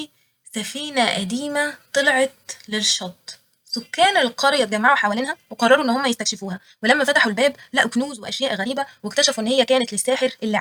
سفينة قديمة طلعت للشط سكان القرية اتجمعو حوالينها وقررو إن هم يستكشفوها ولما فتحو الباب لقو كنوز وأشياء غريبة واكتشفو إن هي كانت للساحر اللي